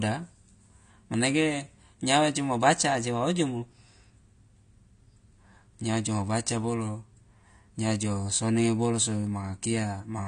manege nyawa joma baca aje wa ojomo nyawa joma baca bolo nyawa jo sonenge bolo so manga kia manga